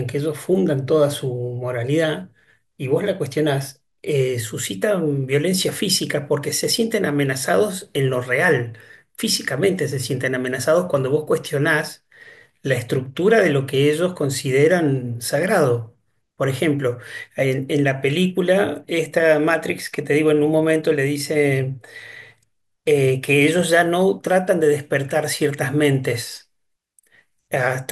que ellos fundan toda su moralidad y vos la cuestionás, eh, suscitan violencia física porque se sienten amenazados en lo real. Físicamente se sienten amenazados cuando vos cuestionás la estructura de lo que ellos consideran sagrado. Por ejemplo, en, en la película, esta Matrix que te digo en un momento le dice eh, que ellos ya no tratan de despertar ciertas mentes hasta